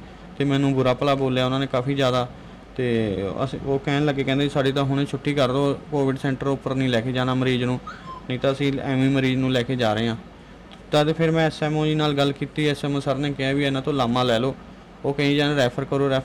ਤੇ ਮੈਨੂੰ ਬੁਰਾ ਭਲਾ ਬੋਲਿਆ ਉਹਨਾਂ ਨੇ ਕਾਫੀ ਜ਼ਿਆਦਾ ਤੇ ਅਸੀਂ ਉਹ ਕਹਿਣ ਲੱਗੇ ਕਹਿੰਦੇ ਸਾਡੀ ਤਾਂ ਹੁਣੇ ਛੁੱਟੀ ਕਰ ਦਿਓ ਕੋਵਿਡ ਸੈਂਟਰ ਉੱਪਰ ਨਹੀਂ ਲੈ ਕੇ ਜਾਣਾ ਮਰੀਜ਼ ਨੂੰ ਨਹੀਂ ਤਾਂ ਅਸੀਂ ਐਵੇਂ ਮਰੀਜ਼ ਨੂੰ ਲੈ ਕੇ ਜਾ ਰਹੇ ਹਾਂ ਤਦ ਫਿਰ ਮੈਂ ਐਸਐਮਓ ਜੀ ਨਾਲ ਗੱਲ ਕੀਤੀ ਐਸਐਮਓ ਸਰ ਨੇ ਕਿਹਾ ਵੀ ਇਹਨਾਂ ਤੋਂ ਲਾਮਾ ਲੈ ਲਓ ਉਹ ਕਈ ਜਾਨ ਰੈਫਰ ਕਰੋ ਰੈਫਰ